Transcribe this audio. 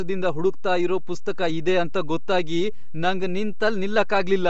ವರ್ಷ್ದಿಂದ ಹುಡುಕ್ತಾ ಇರೋ ಪುಸ್ತಕ ಇದೆ ಅಂತ ಗೊತ್ತಾಗಿ ನಂಗ್ ನಿಂತಲ್ ನಿಲ್ಲಕ್ಕಾಗ್ಲಿಲ್ಲ.